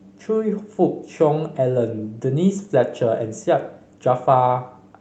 Choe Fook Cheong Alan Denise Fletcher and Syed Jaafar